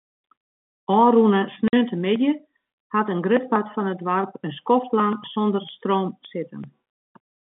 Ofrûne sneontemiddei hat in grut part fan it doarp in skoftlang sonder stroom sitten.